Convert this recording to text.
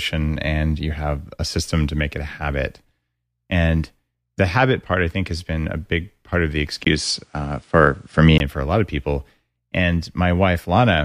and you have a system to make it a habit and the habit part i think has been a big part of the excuse uh, for for me and for a lot of people and my wife lana